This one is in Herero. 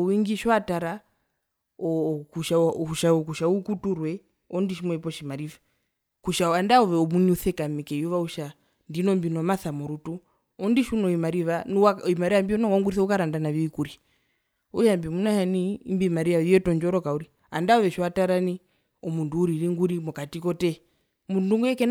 owingi tjiwatara oo oo kutja kutja ukuturwe orondi tjimohepa otjimariva kutja andae ove omuni usekame keyuva utje ndino mbino masa morutu orondu tjiuno vimariva nuovimariva mbio noho wa waungurisa okukaranda navyo vikurya okutja mbimuna kutja nai imbio vimariva viyeta ondjoroka uriri, andae ove tjiwatara nai omundu uriri nguri mokati koteya omundu ngo ee